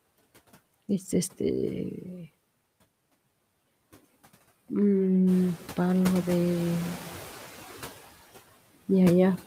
este este palo de nyäjayajpa